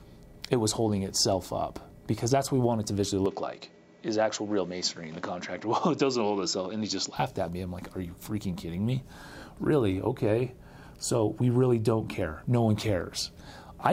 it was holding itself up, because that's what we want it to visually look like, is actual real masonry. And the contractor, well, it doesn't hold itself. And he just laughed at me. I'm like, are you freaking kidding me? Really? Okay. So we really don't care. No one cares. I